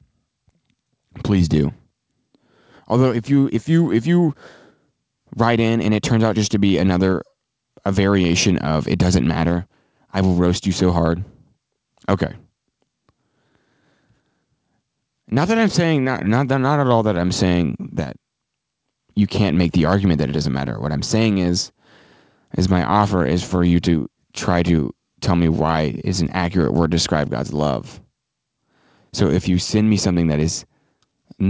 Please do. Although if you if you if you write in and it turns out just to be another a variation of it doesn't matter. I will roast you so hard. Okay. Not that I'm saying not not that, not at all that I'm saying that you can't make the argument that it doesn't matter. What I'm saying is is my offer is for you to try to tell me why is an accurate word describe God's love. So if you send me something that is